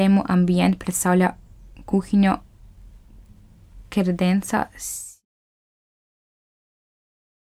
sejmu Ambient predstavlja kuhinjo Kredenca s sistemom odpiranja, ki je novost na svetovnem